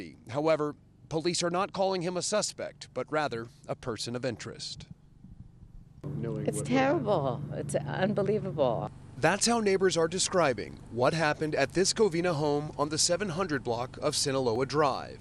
However, police are not calling him a suspect, but rather a person of interest. It's terrible. It's unbelievable. That's how neighbors are describing what happened at this Covina home on the 700 block of Sinaloa Drive,